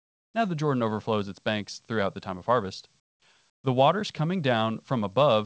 now the Jordan overflows its banks throughout the time of harvest, the waters coming down from above